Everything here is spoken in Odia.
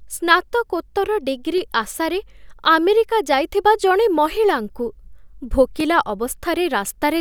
ସ୍ନାତକୋତ୍ତର ଡିଗ୍ରୀ ଆଶାରେ ଆମେରିକା ଯାଇଥିବା ଜଣେ ମହିଳାଙ୍କୁ ଭୋକିଲା ଅବସ୍ଥାରେ ରାସ୍ତାରେ